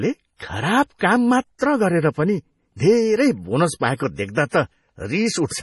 खराब काम मात्र गरेर पनि धेरै बोनस पाएको देख्दा त रिस उठ्छ